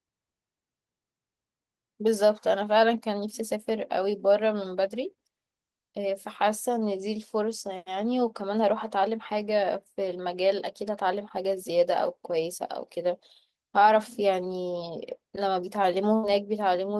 بالظبط انا فعلا كان نفسي اسافر قوي بره من بدري آه، فحاسه ان دي الفرصه يعني وكمان هروح اتعلم حاجه في المجال اكيد هتعلم حاجه زياده او كويسه او كده هعرف يعني لما بيتعلموا هناك بيتعلموا